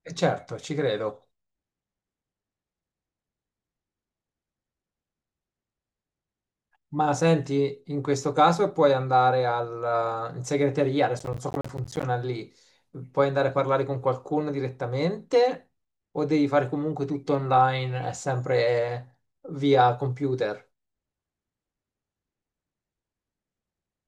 eh, certo, ci credo. Ma senti, in questo caso puoi andare al, in segreteria, adesso non so come funziona lì, puoi andare a parlare con qualcuno direttamente o devi fare comunque tutto online, è sempre via computer?